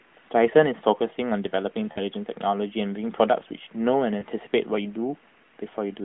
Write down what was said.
Dyson is focusing on developing intelligent technology and making products which know and anticipate what you do before you